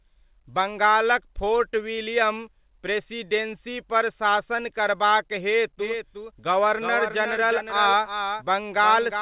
बङ्गालक Fort William प्रेसीडेन्सीपर शासन करबाक हेतु गवर्नर जनरल आ बङ्गाल सर्वोच्च